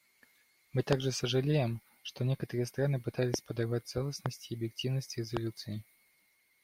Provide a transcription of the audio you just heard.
Мы также сожалеем, что некоторые страны пытались подорвать целостность и объективность резолюции.